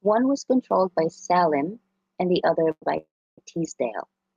One was controlled by Saleam and the other by Teasdale.